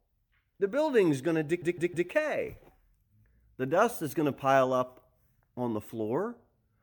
the building's going to decay. The dust is going to pile up on the floor.